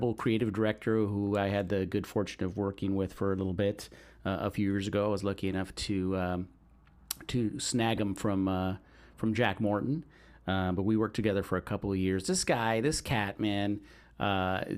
creative director who I had the good fortune of working with for a little bit uh, a few years ago. I was lucky enough to um, to snag him from uh, from Jack Morton, uh, but we worked together for a couple of years. This guy, this cat man, uh,